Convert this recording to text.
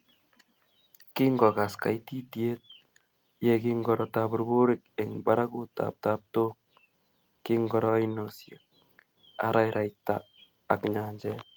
Kingogas kaititiet ye kingoro taburburik eng barakutap taptok, kingoro oinosiek, araraita ak nyanjet